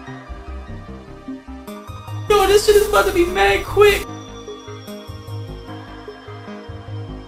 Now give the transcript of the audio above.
Yo, this shit is about to be mad quick.